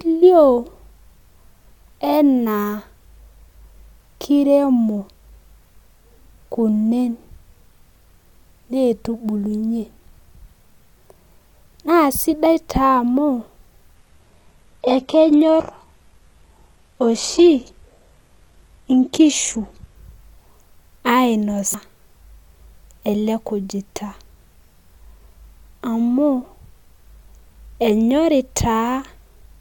kelioo enaa kiremo. kunen. neetubulunye. naa sidai taa amu. ekenyor oshi nkishu ainosa ele kujita. amu enyorri taa.